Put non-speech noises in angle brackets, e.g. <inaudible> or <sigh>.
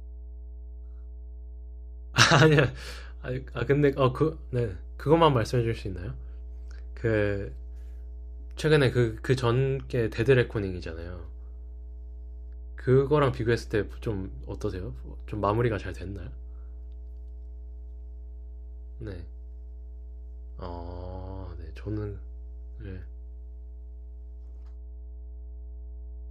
<laughs> 아니요. 아아 근데 어 그 네. 그것만 말씀해 주실 수 있나요? 그 최근에 그 그 전 게 데드 레코닝이잖아요. 그거랑 비교했을 때 좀 어떠세요? 좀 마무리가 잘 됐나요? 네. 아 네. 저는 네.